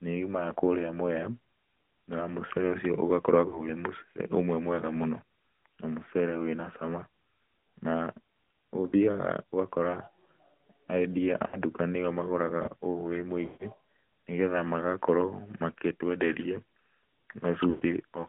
nĩ yumaga kũrĩa mwea, na mũcere ũcio ũgakoragwo wĩ mũcere ũmwe mwega mũno na mũcere wĩna cama, na ũthiaga ũgakora endia nduka nĩo magũraga ũũ wĩ mũingĩ, nĩgetha magakorwo magĩtwenderia gacunjĩ o